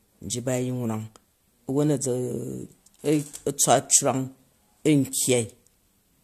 nji ba yin wrang awwon aʒa a tswa awang an kyyai.